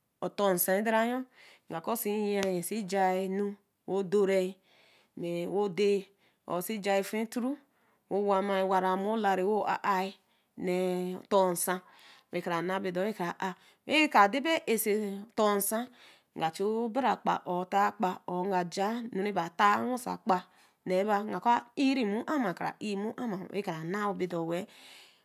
otor asa-ɛh nga kɔ̃ si yii-ɛh si chai enu wo dori me wo dae or si chai ofetro wo wami ɛwaranmu nee otor nsa we kra naa bordor-ɛh we kra ãa we kra dae bu ɛh oso otor nsa we ka ju obere agba or oteh agba or nga nja ɛnu reba ɛteh-ɛh we oso agba ii mii amar we kra ii nmiu we naa bordor wel